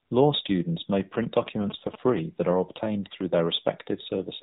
Law students may print documents for free that are obtained through their respective services.